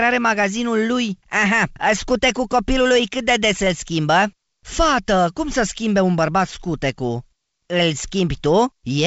are magazinul lui? Aha, copilul copilului cât de des îl schimbă? Fată, cum să schimbe un bărbat scute cu? Îl schimbi tu?